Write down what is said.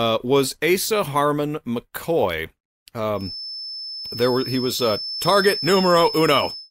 uh, was Asa Harmon McCoy. Um, there were he was uh, target numero uno